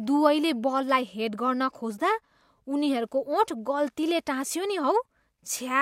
दुवैले बललाई हेड गर्न खोज्दा उनीहरूको ओठ गल्तीले टाँसियो नि हौ। छ्या!